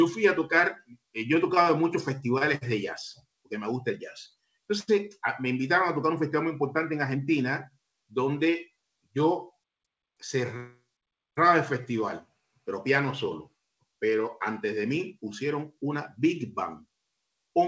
Yo fui a tocar, eh, yo he tocado en muchos festivales de jazz, porque me gusta el jazz. Entonces, me invitaron a tocar un festival muy importante en Argentina, donde yo cerraba el festival, pero piano solo. Pero antes de mí pusieron una Big Bang,